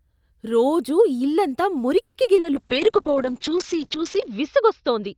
రోజూ ఇల్లంతా మురికి గిన్నెలు పేరుకుపోవడం చూసి చూసి విసుగొస్తోంది.